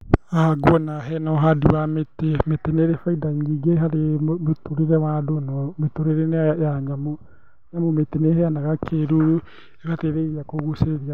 Haha ngũona hena ũhandi wa mĩtĩ. Mĩtĩ nĩ ĩrĩ baida nyingĩ harĩ mĩtũrĩre ya andũ, ona mĩtũrĩre-inĩ ya nyamũ. Nĩamũ mĩtĩ nĩ ĩheanaga kĩrũrũ, ĩgateithĩrĩria kũgũcĩrĩria